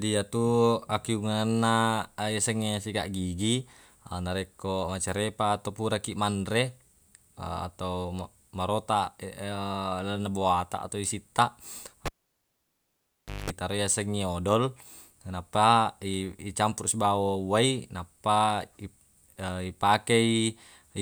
jadi yetu akkegungenna ayasengnge sikaq gigi a- narekko macarepa atau pura kiq manre a- atau marotaq lalenna boataq atau isittaq itaroi yasengnge odol nappa i- icampuruq sibawa uwai nappa i- ipakei